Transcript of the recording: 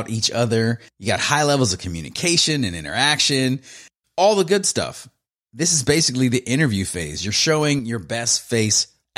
each other. You got high levels of communication and interaction, all the good stuff. This is basically the interview phase. You're showing your best face